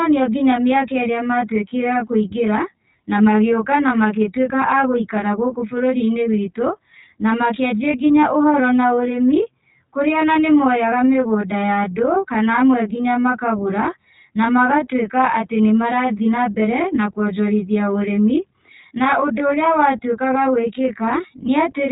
nginya mĩaka ĩra matuĩkire a kũingĩra, na magĩũka na magĩtuĩka a gũikara gũkũ bũrũriinĩ witũ, namakĩanjia nginya ũhoro na ũrĩmi, kũrĩa ona nĩmoyaga mĩgũnda ya andũ, kana amwe nginya makagũra, na magatuĩka atĩ nĩmarathiĩ nambere na kuonjorithia ũrĩmi, na ũndũ ũrĩa watuĩkaga gwĩkĩka, nĩ atĩ